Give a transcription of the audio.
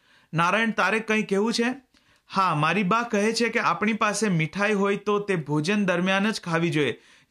નારાયણ તારે કંઈ કહેવું છે હા મારી બા કહે છે કે આપણી પાસે મીઠાઈ હોય તો તે ભોજન દરમિયાન જ ખાવી જોઈએ